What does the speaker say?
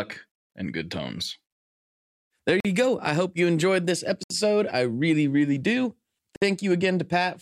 luck and good tones there you go. I hope you enjoyed this episode. I really, really do. Thank you again to Pat